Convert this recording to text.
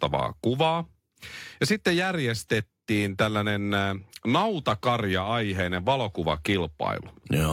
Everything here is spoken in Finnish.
kuvaa. Ja sitten järjestettiin tällainen ää, nautakarja-aiheinen valokuvakilpailu. Joo.